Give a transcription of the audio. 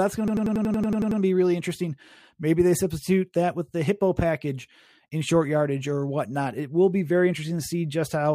that's going to be really interesting. Maybe they substitute that with the hippo package in short yardage or whatnot. It will be very interesting to see just how